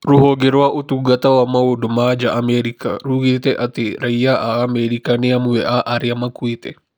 Rũhonge rwa ũtungata wa maũndũ ma nja Amerika rugeete atĩ raia a Amerika nĩ amwe a arĩa makuĩte .